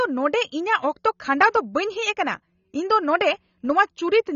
ᱱᱚᱸᱰᱮ ᱤᱧᱟᱹᱜ ᱚᱠᱛᱚ ᱠᱷᱟᱸᱰᱟᱣ ᱫᱚ ᱵᱟᱹᱧ ᱦᱮᱡ ᱟᱠᱟᱱᱟ ! ᱤᱧ ᱫᱚ ᱱᱚᱸᱰᱮ ᱱᱚᱶᱟ ᱪᱩᱨᱤᱛ